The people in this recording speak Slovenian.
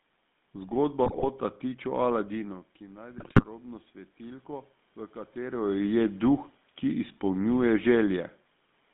Zgodba o tatiču Aladinu, ki najde čarobno svetilko, v kateri je ujet duh, ki izpolnjuje želje.